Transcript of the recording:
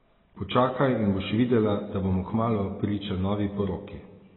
Počakaj in boš videla, da bomo kmalu priča novi poroki.